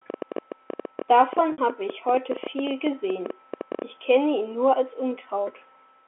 Davon hab ich heute viel gesehen. Ich kenne ihn nur als Unkraut.